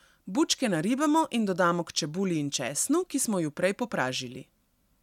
Bučke naribamo in dodamo k čebuli in česnu, ki smo ju prej popražili.